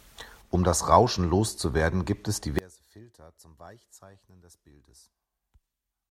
Um das Rauschen loszuwerden gibt es diverse Filter zum Weichzeichnen des Bildes.